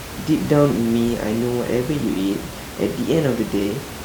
deep down in me I know whatever you eat at the end of the day